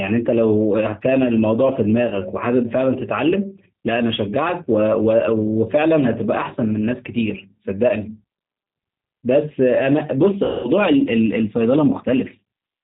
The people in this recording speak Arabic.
يعني انت لو فعلا الموضوع في دماغك وحابب فعلا تتعلم لا انا اشجعك و... و... وفعلا هتبقى احسن من ناس كتير صدقني بس انا بص موضوع ال... ال... الصيدلة مختلف